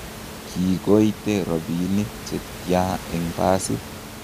kiikoite robinik che tya eng' basit?